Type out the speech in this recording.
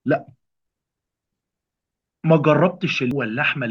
لا ما جربتش اللي هو اللحمه